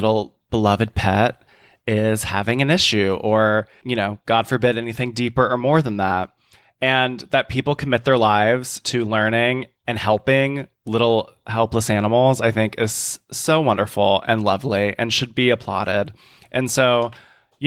little beloved pet is having an issue or, you know, God forbid anything deeper or more than that. And that people commit their lives to learning and helping little helpless animals, I think is so wonderful and lovely and should be applauded. And so, you